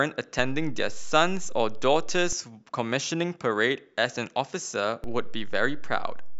attending their sons or daughter's commissioning parade as an officer would be very proud